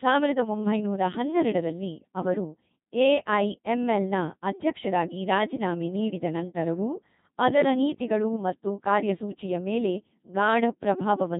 ೧೯೧೨ ರಲ್ಲಿ ಅವರು ಎಐಎಂಎಲ್‌ನ ಅಧ್ಯಕ್ಷರಾಗಿ ರಾಜೀನಾಮೆ ನೀಡಿದ ನಂತರವೂ ಅದರ ನೀತಿಗಳು ಮತ್ತು ಕಾರ್ಯಸೂಚಿಯ ಮೇಲೆ ಗಾಢ ಪ್ರಭಾವವನ್ನು